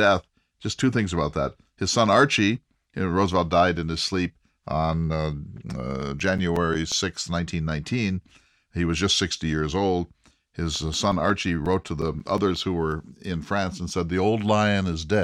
death. Just two things about that. His son Archie, you know, Roosevelt died in his sleep on uh, uh, January 6, 1919. He was just 60 years old. His uh, son Archie wrote to the others who were in France and said, The old lion is